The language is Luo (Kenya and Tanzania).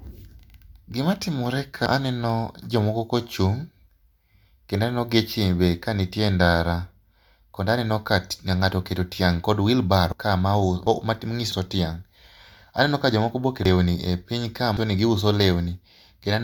Gima timore kae aneno jomoko ka ochung', kendo aneno ka chieng' be nitie endara koda aneno ka ng'ato oketo tiang' kod wheelbarrow manyiso ouso tiang'. Aneno ka jomoko be oketo lewni piny ka ni giuso lewni. Aneno